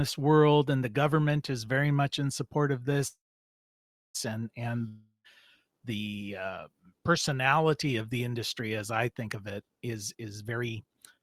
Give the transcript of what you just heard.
world and the government is very much in support of this and and the uh, personality of the industry as I think of it is is very